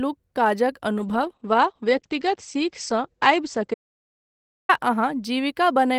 काजक अनुभव वा व्यक्तिगत सीख सँ आबि सकैत अहाँ जीविका